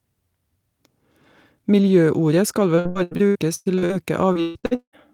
Miljøordet skal vel bare brukes til å øke avgifter?